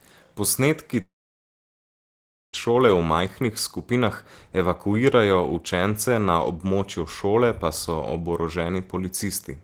Posnetki šole v majhnih skupinah evakuirajo učence, na območju šole pa so oboroženi policisti.